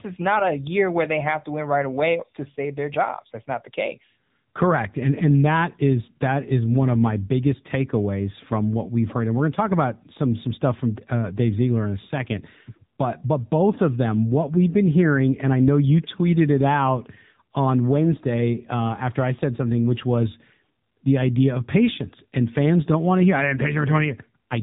is not a year where they have to win right away to save their jobs. That's not the case. Correct. And and that is that is one of my biggest takeaways from what we've heard. And we're going to talk about some some stuff from uh, Dave Ziegler in a second. But but both of them, what we've been hearing, and I know you tweeted it out on Wednesday uh, after I said something, which was the idea of patience. And fans don't want to hear, i am patient for 20 years. I